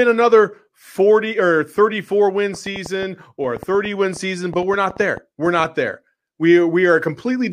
been another 40 or 34 win season or 30 win season, but we're not there. We're not there. We are, we are a completely